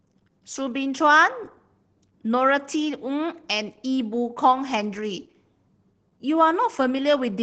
Soo Bin Chua Norothy Ng and Ee Boon Kong Henry you are not familiar with